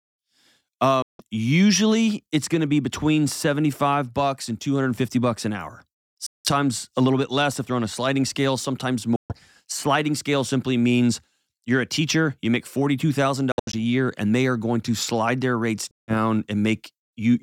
Um, usually it's going to be between 75 bucks and 250 bucks an hour. Sometimes a little bit less if they're on a sliding scale, sometimes more. Sliding scale simply means you're a teacher, you make $42,000 a year and they are going to slide their rates down and make you